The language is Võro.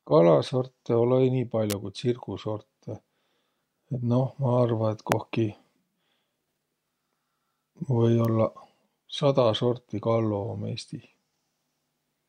Kalasotõ olõ-õi nii pall'o ku tsirgusortõ. Et noh, ma arva, et kohki sada sorti kallo om Eestih,